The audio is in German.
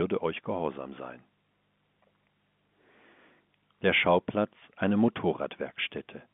würde euch gehorsam sein. Der Schauplatz eine Motorradwerkstätte.